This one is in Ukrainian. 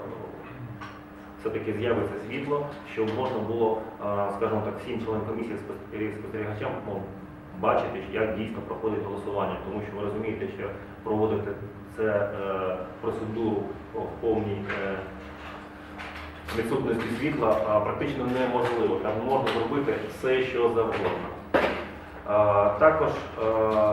все-таки з'явиться світло, щоб можна було, е, скажімо так, всім членам комісії спостерігачам ну, бачити, як дійсно проходить голосування, тому що ви розумієте, що проводити це е, процедуру в повній е, відсутності світла практично неможливо. Там можна зробити все, що завгодно. Також е,